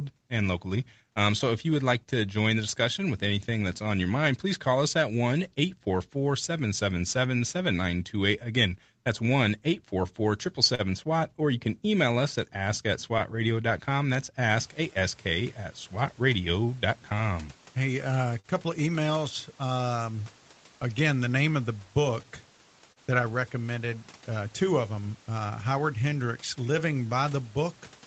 and locally. Um, so if you would like to join the discussion with anything that's on your mind, please call us at 1 844 777 7928. Again, that's 1 844 777 SWAT, or you can email us at ask at swatradio.com. That's ask, A S K, at swatradio.com. Hey, uh, a couple of emails. Um, again, the name of the book that I recommended, uh, two of them uh, Howard Hendricks, Living by the Book